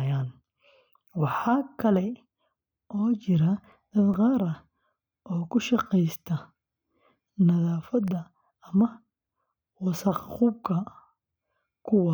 Waxa kale oo jira dad qaar oo ku shaqeysta nadaafadda ama wasakh-qubka